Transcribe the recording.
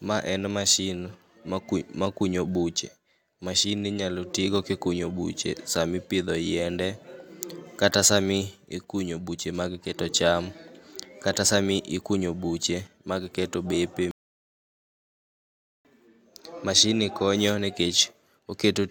Ma en mashin maku makunyo buche. Mashinni inyalo tigo kikunyo buche sama ipidho yiende kata sama ikunyo buche mag keto cham kata sami ikunyo buche mag keto bepe. Mashinni konyo nikech oketo